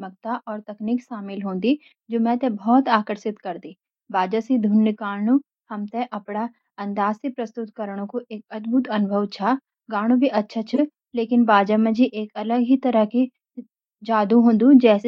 और तकनिक सामिल होंदी जू मेटे बहुत आकर्षसित करदी। बाजा सी धुन निक्लनु और हम ते अपदा अंदाज सी प्रस्तुत करणु एक अदबुध अनुभव छ। गनु भी अच्छा छ लेकिन बाजा माजी एक तरह से जड्डू होंडु जेसी